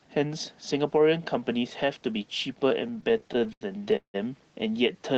hence Singaporean companies have to be cheaper and better than them and yet